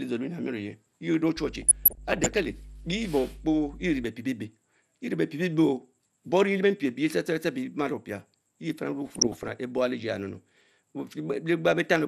dzor lebeyam minor oyen, yeh meh ochnwe chie ade Tebomkpo eie be pie bebek eve beh pie bee ben, boreye le bempi tse tse tse ebemalopia yefinanu lebufurr ebufina eborrya, lebegbang betani